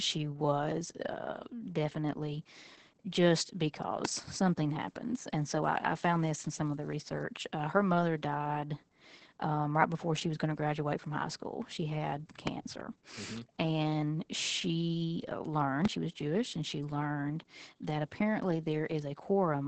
she was uh, definitely just because something happens. And so I, I, found this in some of the research. Uh, her mother died um, right before she was going to graduate from high school. She had cancer. Mm-hmm. And she uh, learned, she was Jewish, and she learned that apparently there is a quorum